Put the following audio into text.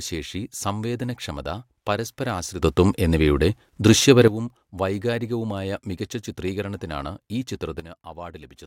സംവേദനക്ഷമത, പരസ്പരാശ്രിതത്വം എന്നിവയുടെ ദൃശ്യപരവും വൈകാരികവുമായ മികച്ച ചിത്രീകരണത്തിനാണ് ഈ ചിത്രത്തിന് അവാർഡ് ലഭിച്ചത്.